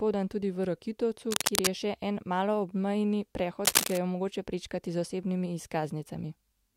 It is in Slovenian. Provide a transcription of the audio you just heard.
dopoldan tudi v Rakitovcu, kjer je še en maloobmejni prehod, ki ga je mogoče prečkati z osebnimi izkaznicami.